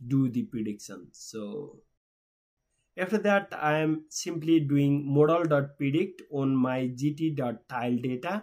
do the prediction so after that i am simply doing model.predict on my gt.tile data